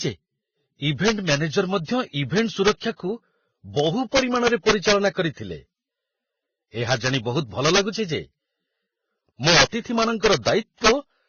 ଯେ event manager ମଧ୍ୟ event ସୁରକ୍ଷାକୁ ବହୁ ପରିମାଣରେ ପରିଚାଳନା କରିଥିଲେ! ଏହା ଜାଣି ବହୁତ ଭଲ ଲାଗୁଛି ଯେ ମୋ ଅତିଥିମାନଙ୍କର ଦାୟିତ୍ୱ